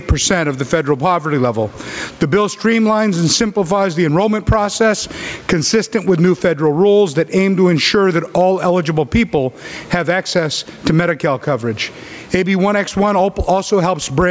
of the federal poverty level. The bill streamlines and simplifies the enrollment process, consistent with new federal rules that aim to ensure that all eligible people have access to Medi Cal coverage. AB 1X1 also helps bring